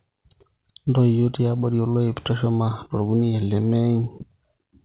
ntoyio tiabori oloip, tushuma tolkunia lemeim